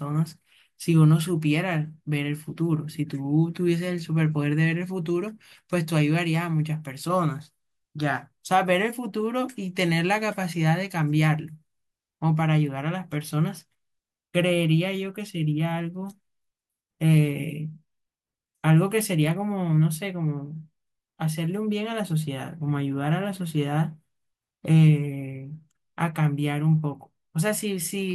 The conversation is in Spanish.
personas si uno supiera ver el futuro. Si tú tuvieses el superpoder de ver el futuro, pues tú ayudarías a muchas personas, ya. O sea, ver el futuro y tener la capacidad de cambiarlo, o para ayudar a las personas, creería yo que sería algo. eh, algo que sería como, no sé, como hacerle un bien a la sociedad, como ayudar a la sociedad eh, a cambiar un poco. O sea, si, si